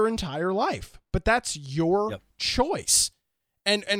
entire life. But that's your yep. choice. And and